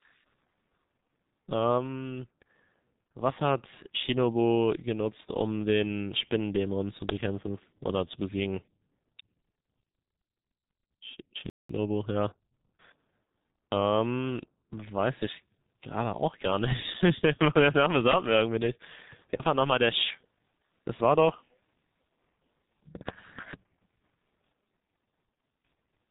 Ähm, was hat Shinobu genutzt, um den Spinnendämon zu bekämpfen oder zu besiegen? Sh Shinobu, ja. Ähm, weiß ich gerade auch gar nicht. Der Name sagt mir irgendwie nichts. Wer war nochmal der Sch Das war doch.